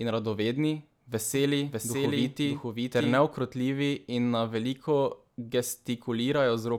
in radovedni, veseli, duhoviti ter neukrotljivi in na veliko gestikulirajo z